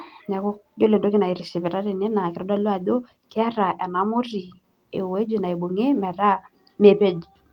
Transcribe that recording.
Neeku iyiolo entoki naitishipita tene naa keitodolu ajo keeta ena moti ewueji neibung'i metaa mepej,